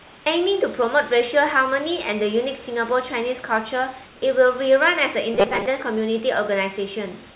aiming to promote racial harmony and the unique Singapore Chinese culture it will be run as an independent community organisation